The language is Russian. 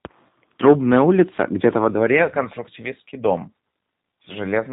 Трубная улица, где-то во дворе конструктивистский дом, с железными